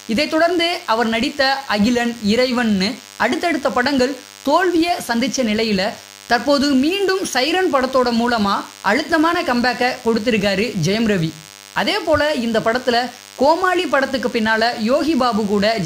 இதை தொடர்ந்து அவர் நடித்த அகிலன் இறைவன்னு அடுத்தடுத்த படங்கள் தோல்வியை சந்திச்ச நிலையில தற்போது மீண்டும் சைரன் படத்தோட மூலமாக அழுத்தமான கம்பேக்கை கொடுத்துருக்காரு ஜெயம் ரவி அதே போல் இந்த படத்தில் கோமாளி படத்துக்கு பின்னால் யோகி பாபு கூட